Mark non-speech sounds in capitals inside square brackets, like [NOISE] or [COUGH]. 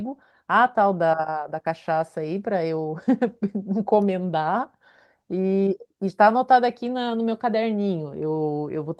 A tal da, da cachaça aí para eu [LAUGHS] encomendar. E e está anotado aqui na- no meu caderninho. Eu, eu vou